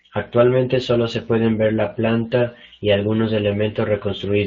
Actualmente sólo se pueden ver la planta y algunos elementos reconstruidos.